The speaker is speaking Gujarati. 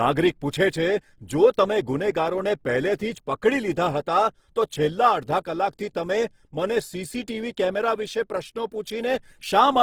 નાગરિક પૂછે છે, જો તમે ગુનેગારોને પહેલેથી જ પકડી લીધા હતા, તો છેલ્લા અડધા કલાકથી તમે મને સીસીટીવી કેમેરા વિશે પ્રશ્નો પૂછીને શા